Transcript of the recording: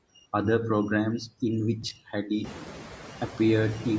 Other programmes in which Haddy appeared